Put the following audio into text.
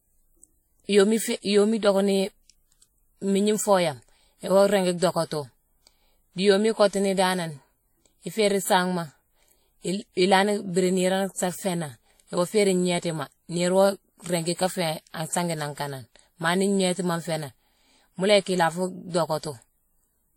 yooma iféé-yoomi idocka nii mmiigne nfoye yame iwoo ringi dhockatu. Dii yoomi ikottu ni danane iféérine sanghmai-i-ilanni biri niirone saa féé nangh iwoo féérine ngnéétima. Niir woo ringi ka féé an sangi nangh kanane. Maa nii ngnéétima nféé nangh, mu la yick ila fuu dhockatu.